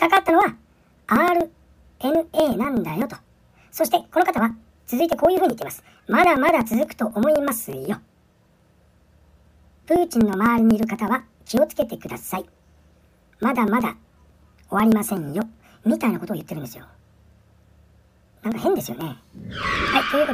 関わったのは、RNA なんだよと。そして、この方は続いてこういうふうに言ってます。まだまだ続くと思いますよ。プーチンの周りにいる方は気をつけてください。まだまだ終わりませんよ。みたいなことを言ってるんですよ。なんか変ですよね。はい、というこ